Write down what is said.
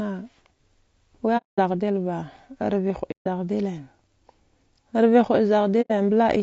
kena, wiyaha zadila ba rvi huɗa am zhadile, rvi hwda an zhadile mba ulaha iye